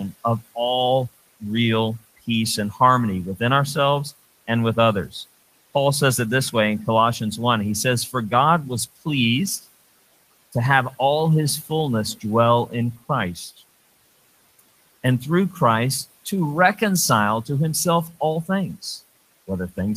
of all real peace and harmony within ourselves and with others. Paul says it this way in Colossians 1. He says, For God was pleased to have all his fullness dwell in Christ, and through Christ to reconcile to himself all things, whether things